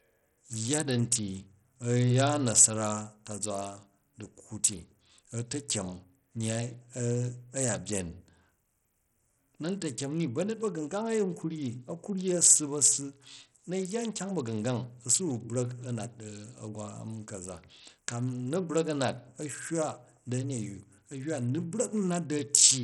yya da̱m ti a̱ yya nasara a̱n tazwa du̱kkwu ti a̱ ta̱kyem nyyai a̱ya̱byen na̱n ta̱kyen ni ba̱nyet ba̱gangang a̱ yin ku ryyi, a̱ ku ryyi a̱ssu bu̱ a̱ssu na̱ yya nkyang ba̱gangang a̱ suwu brak a̱ nat di a̱gwam ka̱za, kanun na̱ brak a̱ nat a̱ hywa di a̱nyeyyu a̱ hywa, n nu brak n nat di a̱tyyi